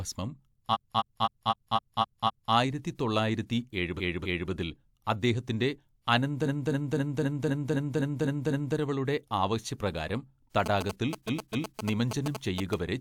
ആയിരത്തി തൊള്ളായിരത്തി എഴുപതില്‍ അദ്ദേഹത്തിന്റെ അനന്തരവളുടെ ആവശ്യപ്രകാരം തടാകത്തിൽ നിമജ്ജനം ചെയ്യുക വരെ